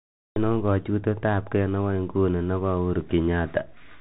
ainon kochutet ab gee nepo nguni nepo uhuru kenyatta